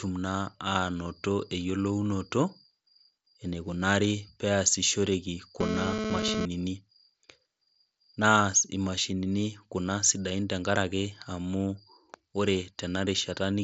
naa ainoto eyiolounoto eneikunaari pee easishoreki kuna mashinini, naa imashinini kuna sidain tenkaraki amu ore tenarishata